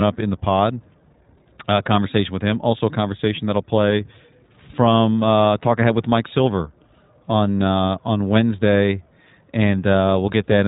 up in the pod. Uh, conversation with him. Also, a conversation that'll play from uh, talk I had with Mike Silver on uh, on Wednesday, and uh, we'll get that